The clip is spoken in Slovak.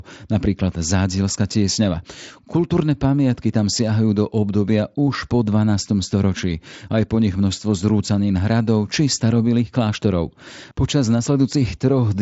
napríklad Zádzielska tiesňava. Kultúrne pamiatky tam siahajú do obdobia už po 12. storočí, aj po nich množstvo zrúcanín hradov či starobilých kláštorov. Počas nasledujúcich troch